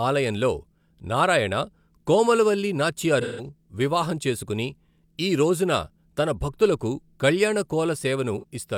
ఆలయంలో, నారాయణ, కోమలవల్లి నాచ్చియర్ను వివాహం చేసుకుని, ఈ రోజున తన భక్తులకు కల్యాణ కోల సేవను ఇస్తారు